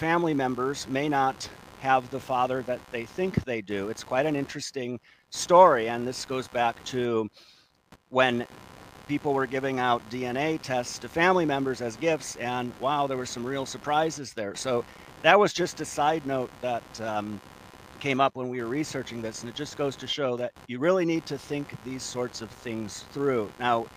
family members may not have the father that they think they do. It's quite an interesting story. And this goes back to when people were giving out DNA tests to family members as gifts, and wow, there were some real surprises there. So that was just a side note that um, came up when we were researching this, and it just goes to show that you really need to think these sorts of things through. Now,